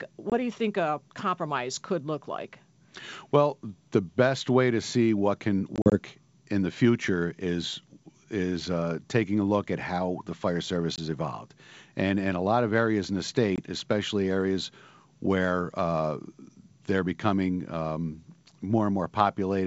What do you think a compromise could look like? Well, the best way to see what can work in the future is is uh, taking a look at how the fire service has evolved, and in a lot of areas in the state, especially areas where uh, they're becoming um, more and more populated.